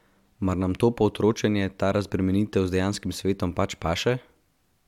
Mar nam to pootročenje, ta razbremenitev z dejanskim svetom pač paše?